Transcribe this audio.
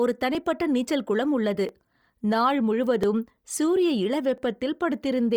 ஒரு தனிப்பட்ட நீச்சல் குளம் உள்ளது. நாள் முழுவதும் சூரிய இள வெப்பத்தில் படுத்திருந்தேன்.